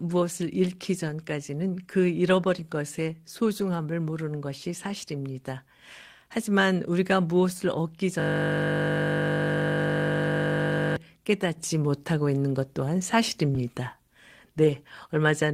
무엇을 잃기 전까지는 그 잃어버린 것의 소중함을 모르는 것이 사실입니다. 하지만 우리가 무엇을 얻기 깨닫지 못하고 있는 것 또한 사실입니다. 네, 얼마 전에